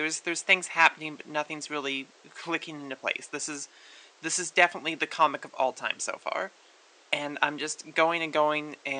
there's there's things happening, but nothing's really clicking into place. This is this is definitely the comic of all time so far, and I'm just going and going,